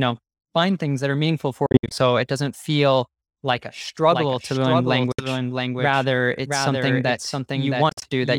know find things that are meaningful for you, so it doesn't feel like a struggle to learn language. Rather, it's something that you want to do, that